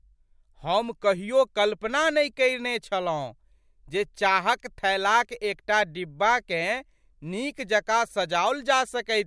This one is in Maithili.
हम कहियो कल्पना नहि कयने छलहुँ जे चाहक थैलाक एकटा डिब्बाकेँ नीक जकाँ सजाओल जा सकैत